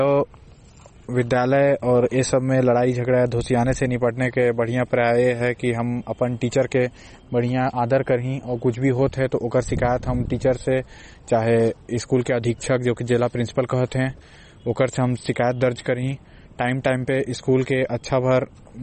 विद्यालय म लड़ाई झगड़ा मार पिट से बचे के तरीका हे की कैसे अपमान ए सब ला हैंडल करत हो आऊ कोई भी गलत चीज़ होल त ओला टीचर से जाके